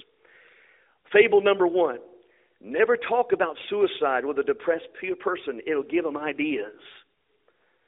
Fable number one never talk about suicide with a depressed person, it'll give them ideas.